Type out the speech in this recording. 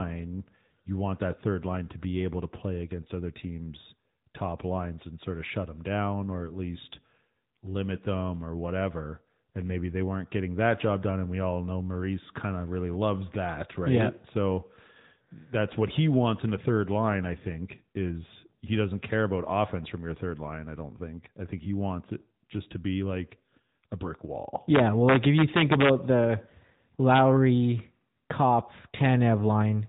line, you want that third line to be able to play against other teams' top lines and sort of shut them down, or at least limit them or whatever and maybe they weren't getting that job done and we all know maurice kind of really loves that right yeah. so that's what he wants in the third line i think is he doesn't care about offense from your third line i don't think i think he wants it just to be like a brick wall yeah well like if you think about the lowry copp tanev line